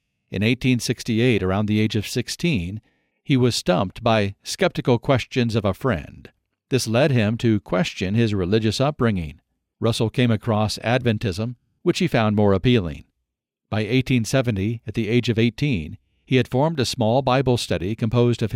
In 1868, around the age of 16, he was stumped by skeptical questions of a friend. This led him to question his religious upbringing. Russell came across Adventism, which he found more appealing. By 1870, at the age of 18, he had formed a small Bible study composed of